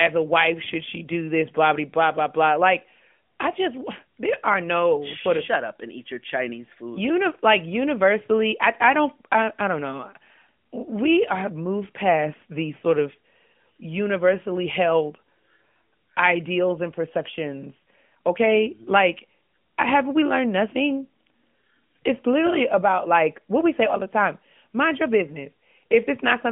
as a wife, should she do this? Blah blah blah blah blah. Like, I just there are no sort of shut up and eat your Chinese food. Uni- like universally, I I don't I, I don't know. We have moved past these sort of universally held ideals and perceptions. Okay, mm-hmm. like have we learned nothing? It's literally no. about like what we say all the time: mind your business if it's not